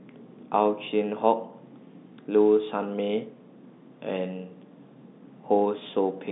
Ow Chin Hock Low Sanmay and Ho SOU